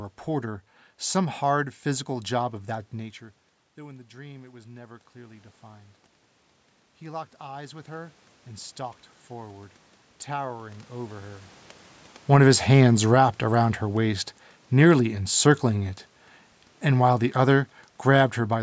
a porter, some hard physical job of that nature, though in the dream it was never clearly defined. He locked eyes with her and stalked forward, towering over her. One of his hands wrapped around her waist, nearly encircling it, and while the other grabbed her by